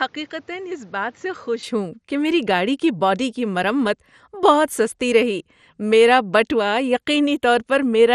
حقیقتاً اس بات سے خوش ہوں کہ میری گاڑی کی باڈی کی مرمت بہت سستی رہی؛ میرا بٹوا یقینی طور پر میرا